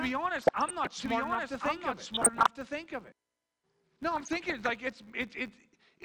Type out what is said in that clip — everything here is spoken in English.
To be honest, I'm not smart enough to think of it. No, I'm thinking like it's, it, it,